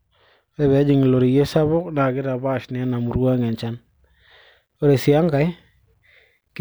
ore peejing ilo reyiet sapuk naa kitapaash naa ena murua ang enchan ore sii enkay